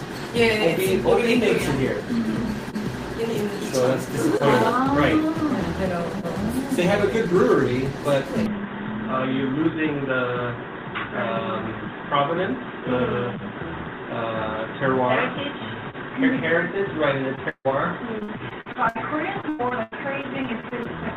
Yeah. OB, OB makes it here. Mm -hmm. in, so that's disappointing, ah. right? Yeah, they have a good brewery, but uh, you're losing the um, provenance, the uh, terroir, heritage, her heritage, right in the terroir. Mm -hmm. But Korean's more like craving if it's like uh,